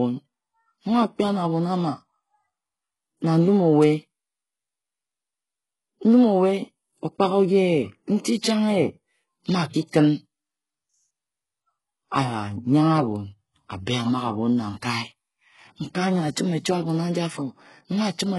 Nong akpi amo abhon ama. na ndum owe, ndum owe okpat oyeye, nti chang ye mma akikin anyanghe abhom. Abe amaghe abhom na nkae. Nkae anyo achime echoe abhom aji-afo. nong achime